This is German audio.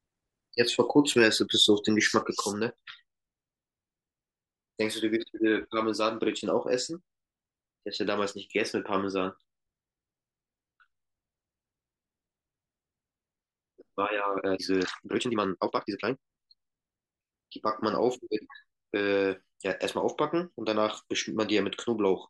Jetzt vor kurzem erst bist du auf den Geschmack gekommen, ne? Denkst du, du willst diese Parmesanbrötchen auch essen? Ich hab's ja damals nicht gegessen mit Parmesan. War ja äh, diese Brötchen, die man aufbackt, diese kleinen, die backt man auf mit, äh, ja, erstmal aufbacken und danach beschmiert man die ja mit Knoblauch.